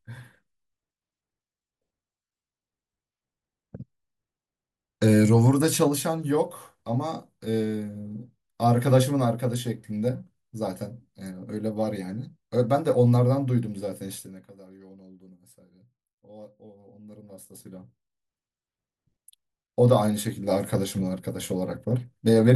Ee, Rover'da çalışan yok ama e, arkadaşımın arkadaşı şeklinde zaten e, öyle var yani. Ö- Ben de onlardan duydum zaten işte ne kadar yoğun olduğunu vesaire. O, o onların vasıtasıyla. O da aynı şekilde arkadaşımın arkadaşı olarak var. Ve benim